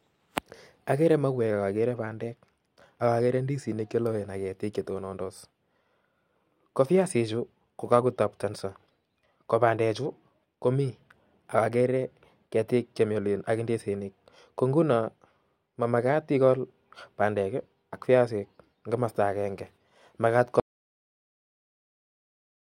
agere mauek agakere bandek ,agagere ndisinik cheloen agagere ketik chetonondos ,go viasik chu kogagotaptanso go bandek chu komi agagere ketik ak ndisinik, nguno mamagat gegol viasik ak bandek eng kimasta agenge .magat